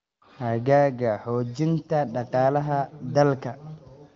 xagga xoojinta dhaqaalaha dalka.